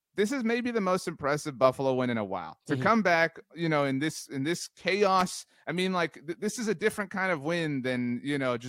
this is maybe the most impressive Buffalo win in a while. Mm-hmm. To come back, you know, in this in this chaos, I mean, like th- this is a different kind of win than you know